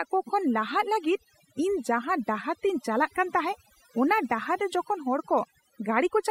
ᱠᱚ ᱠᱷᱚᱱ ᱞᱟᱦᱟᱜ ᱞᱟᱹᱜᱤᱫ ᱤᱧ ᱡᱟᱦᱟᱸ ᱰᱟᱦᱟᱨ ᱛᱤᱧ ᱪᱟᱞᱟᱜ ᱠᱟᱱ ᱛᱟᱦᱮᱸ, ᱚᱱᱟ ᱰᱟᱦᱟᱨ ᱨᱮ ᱡᱚᱠᱷᱚᱱ ᱦᱚᱲ ᱠᱚ ᱜᱟᱹᱰᱤᱠᱚ